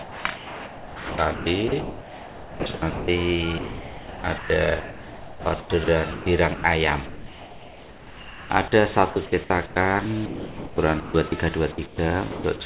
gunting tanding terus nanti ada orderan pirang ayam ada satu cetakan ukuran 2323 untuk